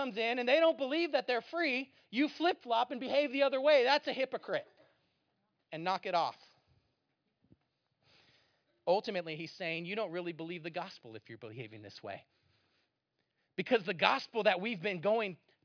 comes in and they don't believe that they're free, you flip flop and behave the other way. That's a hypocrite. And knock it off. Ultimately, he's saying, You don't really believe the gospel if you're behaving this way. Because the gospel that we've been going